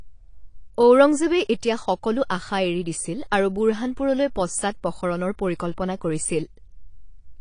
ঔৰংজেবে এতিয়া সকলো আশা এৰি দিছিল আৰু বুৰহানপুৰলৈ পশ্চাদপসৰণৰ পৰিকল্পনা কৰিছিল।